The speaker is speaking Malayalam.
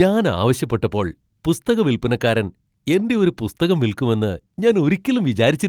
ഞാൻ ആവശ്യപ്പെട്ടപ്പോൾ പുസ്തക വിൽപ്പനക്കാരൻ എന്റെ ഒരു പുസ്തകം വിൽക്കുമെന്ന് ഞാൻ ഒരിക്കലും വിചാരിച്ചിരുന്നില്ല!